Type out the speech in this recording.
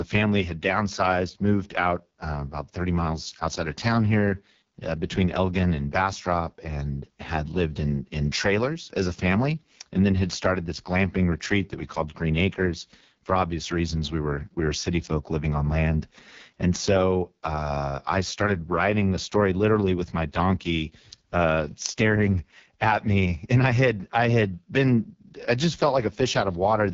a family, had downsized, moved out uh, about 30 miles outside of town here uh, between Elgin and Bastrop, and had lived in, in trailers as a family, and then had started this glamping retreat that we called Green Acres, for obvious reasons we were we were city folk living on land and so uh, i started writing the story literally with my donkey uh, staring at me and i had i had been i just felt like a fish out of water